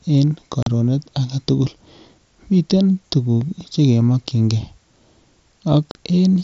en karonet agetugul. Miten tuguk che kemokyingee ak en